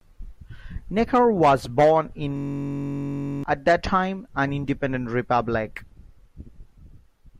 Necker was born in at that time an independent republic.